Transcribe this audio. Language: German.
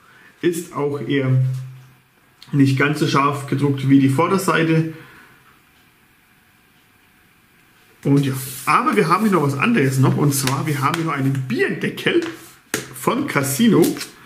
ist auch eher nicht ganz so scharf gedruckt wie die Vorderseite. Und ja, aber wir haben hier noch was anderes noch und zwar wir haben hier noch einen Bierdeckel von Casino